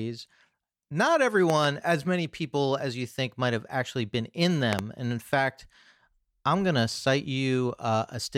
Not everyone, as many people as you think, might have actually been in them. And in fact, I'm gonna cite you uh, a